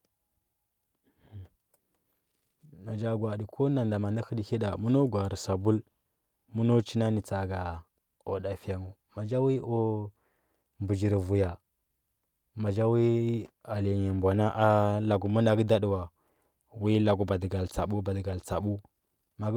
na cha gwa, atə ko nanda ma nda hətə həda məno gwarə sabul məno china nə tsa, aka chastu, ma uha iui ku ɓəjir uu ya ma cha wi alenya boa na a laku manakə ɗa tə wa ivi laku ba digal tsabu ɓadigal tsabu ma cha